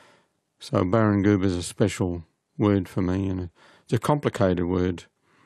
So Barangoob is a special word for me, and it's a complicated word.